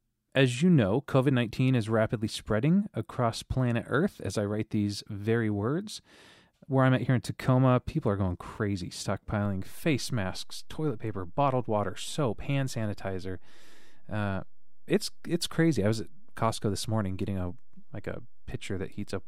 as you know, COVID 19 is rapidly spreading across planet Earth as I write these very words where I'm at here in Tacoma, people are going crazy, stockpiling face masks, toilet paper, bottled water, soap, hand sanitizer. Uh, it's it's crazy. I was at Costco this morning getting a like a pitcher that heats up